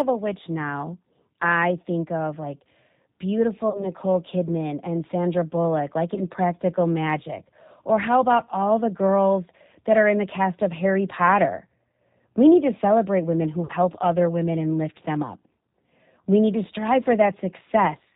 of a witch now, I think of like beautiful Nicole Kidman and Sandra Bullock, like in Practical Magic. Or how about all the girls that are in the cast of Harry Potter. We need to celebrate women who help other women and lift them up. We need to strive for that success.